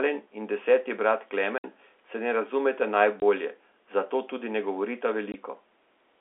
Alen in deseti brat Klemen se ne razumeta najbolje, zato tudi ne govorita veliko.